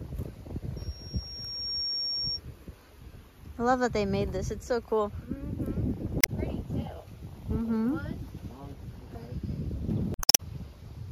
I love that they made this. It's so cool. Mm-hmm. Mm -hmm.